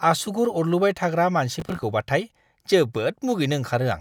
आसुगुर अरलुबाय थाग्रा मानसिफोरखौबाथाय जोबोद मुगैनो ओंखारो आं!